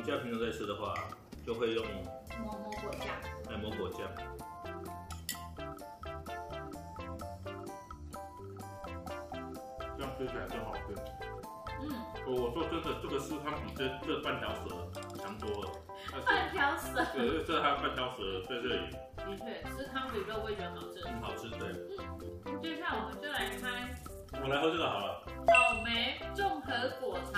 家平常在吃的话，就会用抹抹果酱，哎，抹果酱，这样吃起来更好吃。嗯，我说做真的这个吃汤比这这半条蛇强多了。半条蛇？对这还有半条蛇，在这里。的确，吃汤比肉味觉好吃。很好吃对。嗯，接下来我们就来开。我来喝这个好了，草莓综合果